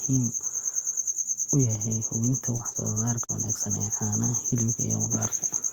muhiim u yahay hubinta wax soo saarka wanaagsan ee caanaha, hilibka, iyo maqaarka.